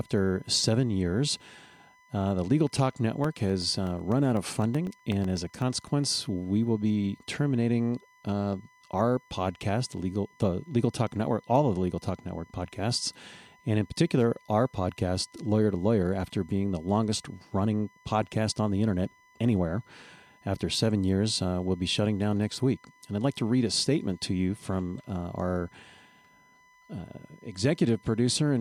after seven years, uh, the Legal Talk Network has uh, run out of funding, and as a consequence, we will be terminating uh, our podcast, the Legal, the Legal Talk Network, all of the Legal Talk Network podcasts, and in particular, our podcast, Lawyer to Lawyer, after being the longest running podcast on the internet anywhere. After seven years, uh, we'll be shutting down next week. And I'd like to read a statement to you from uh, our executive producer and,